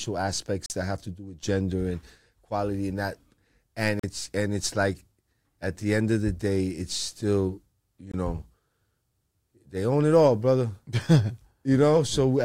aspects that have to do with gender and quality, and that and it's and it's like at the end of the day, it's still you know they own it all, brother. you know, so